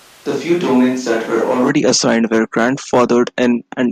The few domains that were already assigned were grandfathered in and